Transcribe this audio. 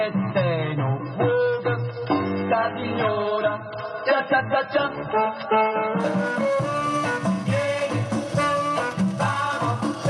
te non vuole, sta signora ciao ciao ciao ciao.